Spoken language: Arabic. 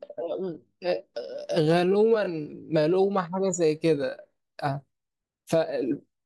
غ- غ- غلوما ملومه حاجه زي كده آه. ف-